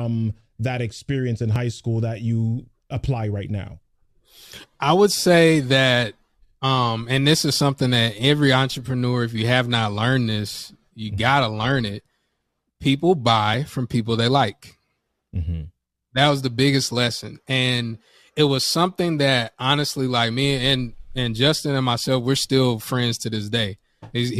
from that experience in high school that you apply right now? I would say that um and this is something that every entrepreneur if you have not learned this, you mm-hmm. got to learn it. People buy from people they like. Mm-hmm. That was the biggest lesson and it was something that honestly like me and and Justin and myself we're still friends to this day. He's,